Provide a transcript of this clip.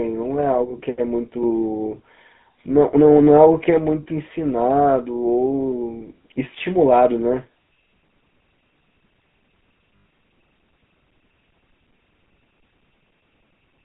tem. Não é algo que é muito. Não, não, não é algo que é muito ensinado ou estimulado, né?